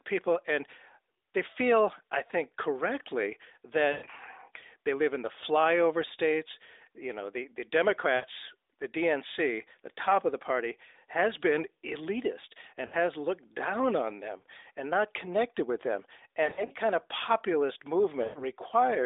people and they feel, I think, correctly that they live in the flyover states you know, the, the Democrats, the DNC, the top of the party, has been elitist and has looked down on them and not connected with them. And any kind of populist movement requires